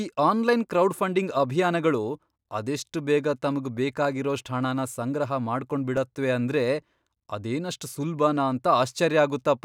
ಈ online crowdfunding ಅಭಿಯಾನ್ಗಳು ಅದೆಷ್ಟ್ ಬೇಗ ತಮ್ಗ್ ಬೇಕಾಗಿರೋಷ್ಟ್ ಹಣನ ಸಂಗ್ರಹ ಮಾಡ್ಕೊಂಡ್ಬಿಡತ್ವೆ ಅಂದ್ರೆ ಅದೇನಷ್ಟ್ ಸುಲ್ಭನಾ ಅಂತ ಆಶ್ಚರ್ಯ ಆಗುತ್ತಪ.